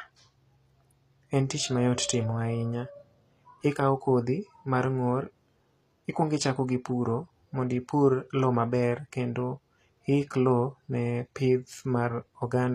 En tich mayot timo ahinya, ikawo kodhi mar ngór, ikwongo ichako gi puro, mondo ipur lowo maber, kendo iik lowo ne pith mar oganda